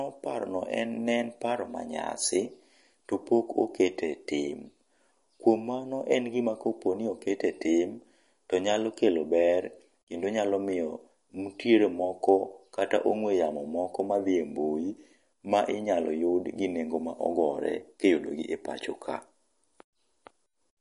paro no en paro manyasi to pok oket e tim. Kuom mano en gima kopo ni oket e tim to nyalo kelo ber kendo nyalo miyo nitiere moko kata ong'we yamo moko madhi e mbui ma inyalo yudi gi nengo ma ogore kiyudogi e pacho ka.